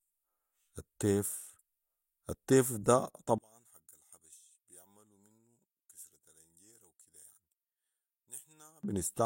،التيف التيف ده طبعا حق الحبش بيعملوا منه كسرة الانجيره وكده يعني، نحن بنستعمل